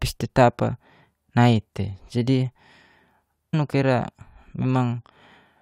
pis tetap a nai tei. Jadi manuk a ira memang